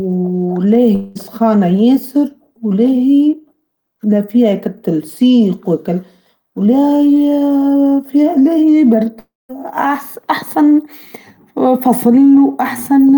ولاهي سخانة ياسر ولاهي فيها كالتلسيق ولاهياااااا برت أحسن فصل وأحسن